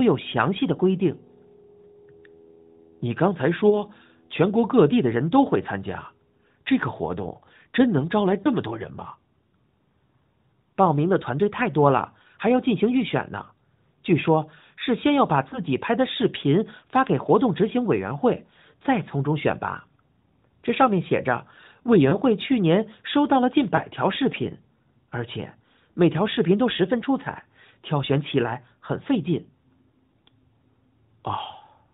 有详细的规定。你刚才说全国各地的人都会参加，这个活动真能招来这么多人吗？报名的团队太多了，还要进行预选呢。据说是先要把自己拍的视频发给活动执行委员会，再从中选拔。这上面写着，委员会去年收到了近百条视频，而且。每条视频都十分出彩，挑选起来很费劲。哦，